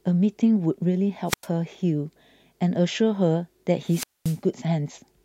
a meeting would really help her heal and assure her that good hands